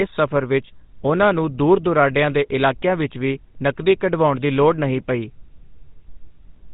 ਇਸ ਸਫ਼ਰ ਵਿੱਚ ਉਨ੍ਹਾਂ ਨੂੰ ਦੂਰ ਦੁਰਾਡੇ ਦੇ ਇਲਾਕਿਆਂ ਵਿੱਚ ਵੀ ਨਕਦੀ ਕਢਵਾਉਣ ਦੀ ਲੋੜ ਨਹੀਂ ਪਈ।